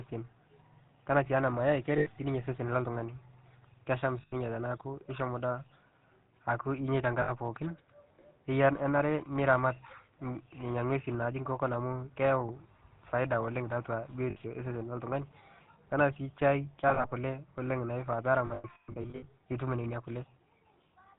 isesen. kore sii ninye ena mayai keret sii ninye isesen loltung'ani. Kesham ninye teneeku ishomo akuu inyeitaa enkataa pookin. Iyie ormarei niramata nena ng'uesin amu keyau me faida oleng tiatua biotisho osesen loltung'ani. Ore sii shai keeta kule oleng' naifaa peramati peyie itum nena kule.